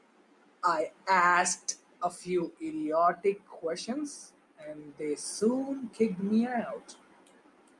I asked a few idiotic questions, and they soon kicked me out.